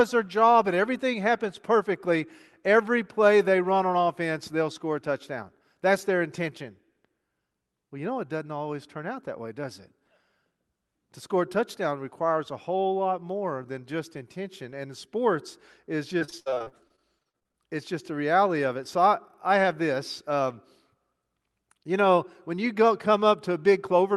their job and everything happens perfectly every play they run on offense they'll score a touchdown that's their intention. Well, you know, it doesn't always turn out that way, does it? To score a touchdown requires a whole lot more than just intention, and sports is just uh, it's just the reality of it. So I, I have this. Um, you know, when you go come up to a big clover